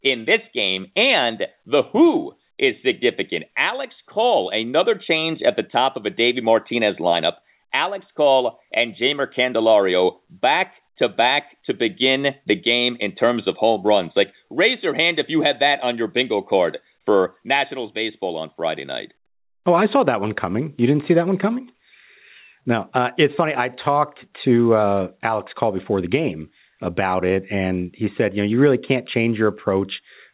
in this game. And the Who is significant. Alex Call, another change at the top of a Davey Martinez lineup. Alex Call and Jeimer Candelario back to back to begin the game in terms of home runs. Like, raise your hand if you had that on your bingo card for Nationals baseball on Friday night. Oh, I saw that one coming. You didn't see that one coming? No, uh, it's funny. I talked to uh, Alex Call before the game about it, and he said, you know, you really can't change your approach